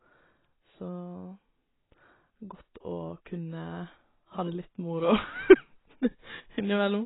Så godt å kunne ha det litt moro innimellom.